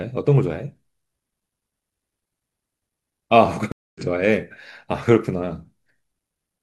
어떤 걸 좋아해? 아, 호캉스를 좋아해. 아, 그렇구나.